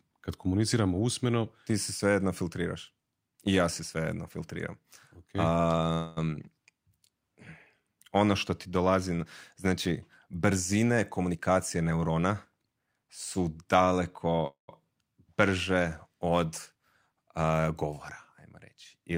kad komuniciramo usmeno... Ti se svejedno filtriraš. I ja se svejedno filtriram. Okay. ono što ti dolazi, znači brzine komunikacije neurona su daleko brže od govora, ajmo reći,